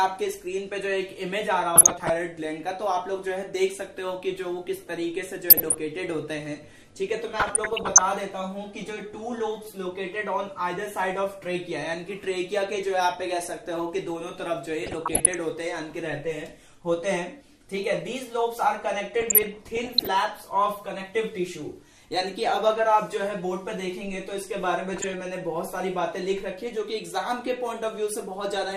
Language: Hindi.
आपके स्क्रीन पे जो एक इमेज आ रहा होगा थायराइड ग्लैंड का तो आप लोग जो है देख सकते हो कि जो वो किस तरीके से जो है लोकेटेड होते हैं ठीक है तो मैं आप लोगों को बता देता हूं कि जो two lobes located on either side of trachea यानी कि ट्रेकिया के जो है आप कह सकते हो कि दोनों तरफ जो है लोकेटेड होते हैं यानी कि रहते हैं होते हैं ठीक है these lobes are connected with thin flaps of connective tissue यानी कि अब अगर आप जो है बोर्ड पर देखेंगे तो इसके बारे में जो है मैंने बहुत सारी बातें लिख रखी है जो कि एग्जाम के पॉइंट ऑफ व्यू से बहुत ज्यादा